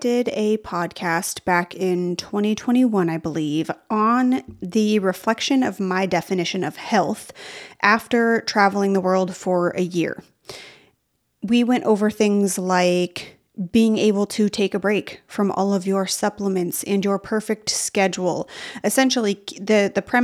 did a podcast back in 2021, I believe, on the reflection of my definition of health after traveling the world for a year. We went over things like being able to take a break from all of your supplements and your perfect schedule. Essentially, the, the premise